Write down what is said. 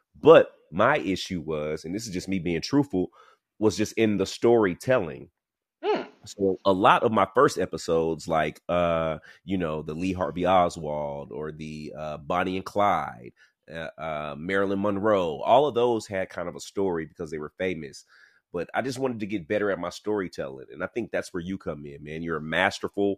But my issue was, and this is just me being truthful, was just in the storytelling. So a lot of my first episodes, like uh, you know, the Lee Harvey Oswald or the uh, Bonnie and Clyde, uh, uh, Marilyn Monroe, all of those had kind of a story because they were famous. But I just wanted to get better at my storytelling, and I think that's where you come in, man. You're a masterful